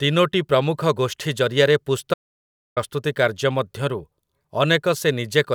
ତିନୋଟି ପ୍ରମୁଖ ଗୋଷ୍ଠୀ ଜରିଆରେ ପୁସ୍ତକ ପ୍ରସ୍ତୁତି କାର୍ଯ୍ୟ ମଧ୍ୟରୁ ଅନେକ ସେ ନିଜେ